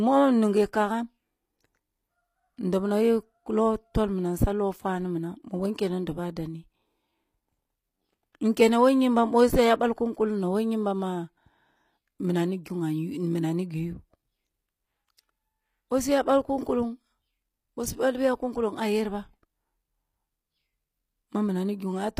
monsin nungeh kagam kagham ndobnaye ku log tol minam ku sa fwani minam ma bih nkya doboh dandi, nkene who nyimbam boh say a balk um kulling boh su balbiya kun kulling a yar ba, a